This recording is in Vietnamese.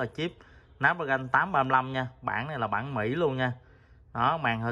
là chip Snapdragon 835 nha bản này là bản Mỹ luôn nha đó màn